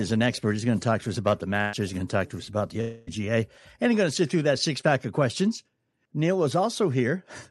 is an expert. He's going to talk to us about the Masters, he's going to talk to us about the LPGA, and he's going to sit through that six pack of questions. Neil was also here